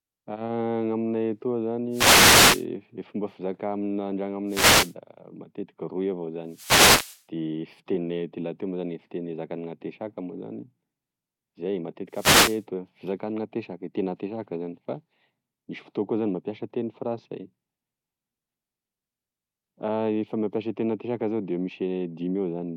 Gn'aminay etoa zany e fomba fizaka aminay andrano amigne etoa da matetiky roy avao zany de fiteninay aty lahateo moa zany fiteny zakan'antesaka moa zany zay matetiky ampiasay etoa fizakan'antesaka fiteny antesaka zany fa misy fotoa koa zany mampiasa teny fransay efa mampiasa teny antesaka zao da misy dimy eo fa